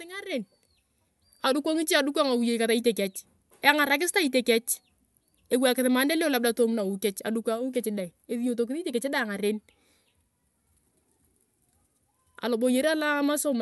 ngaren aduko ngiche aduko ngauyei kata itiekech engakis ta itiekech ewakis maendeleo labda tomaa nawi kech aduko awi kech deng ethiyotokis itiekech deng ngaren. Aloboyer aloa masomoaa